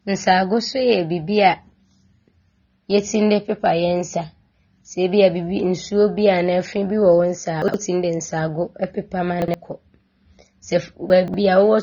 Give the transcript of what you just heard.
Nsaago so yɛ bibi a yɛtim de pepa yɛ nsa sɛ ebia nsuo bi anaa fii wɔ wo nsa a, wotim de nsaago pepa ma ne kɔ. Sɛ baabi a wowɔ